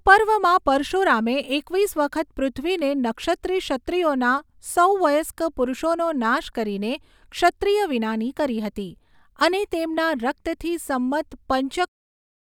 પર્વમાં પરશુરામે એકવીસ વખત પૃથ્વીને નક્ષત્રી ક્ષત્રિયોના સૌ વયસ્ક પુરુષોનો નાશ કરીને ક્ષત્રિય વિનાની કરી હતી અને તેમના રક્તથી સમંત પઞ્ચક સરોવરો